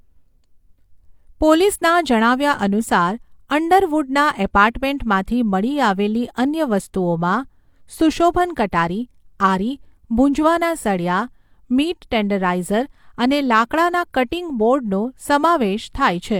પોલીસના જણાવ્યા અનુસાર અંડરવુડના એપાર્ટમેન્ટમાંથી મળી આવેલી અન્ય વસ્તુઓમાં સુશોભન કટારી, આરી, ભુંજવાના સળિયા, મીટ ટેન્ડરાઈઝર અને લાકડાના કટીંગ બોર્ડનો સમાવેશ થાય છે.